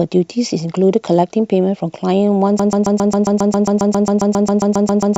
her duties is included collecting payments from clients once company